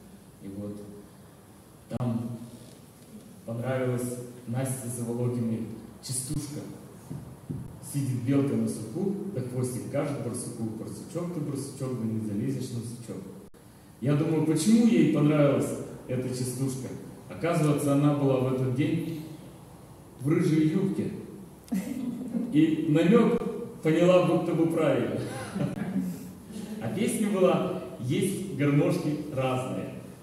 И вот там понравилась Насте Заволокиной частушка. Сидит белка на суку, да хвостик кажет барсуку, барсучок ты, барсучок, да не залезешь на сучок. Я думаю, почему ей понравилась эта частушка? Оказывается, она была в этот день в рыжей юбке. И намек поняла будто бы правильно. А песня была «Есть гармошки разные».